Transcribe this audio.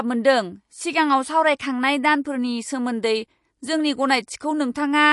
मोन्दों सिगाङाव सावरायखांनाय दानफोरनि सोमोन्दै जोंनि गनायथिखौ नोथाङा